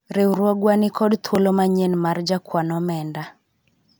riwruogwa nikod thuolo manyien mar jakwan omenda